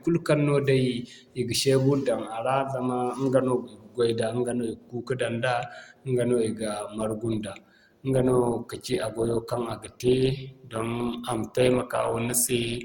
kaŋ no day i ga sheful daŋ a ra. Zama ɲga no i ga goy da ɲga no i ga kuu ka daŋ da ɲga no i ga margu nda ɲga no ka ci a gwayo kaŋ a ga te don a ma taimakawa ni se